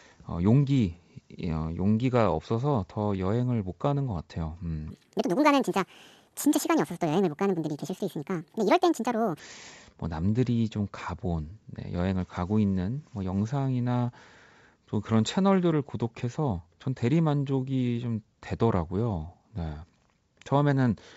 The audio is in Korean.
어, 용기 어, 용기가 없어서 더 여행을 못 가는 것 같아요. 음. 근데 또 누군가는 진짜 진짜 시간이 없어서 또 여행을 못 가는 분들이 계실 수도 있으니까 근데 이럴 땐 진짜로 뭐 남들이 좀 가본 네, 여행을 가고 있는 뭐 영상이나 또 그런 채널들을 구독해서 전 대리 만족이 좀 되더라고요. 네. 처음에는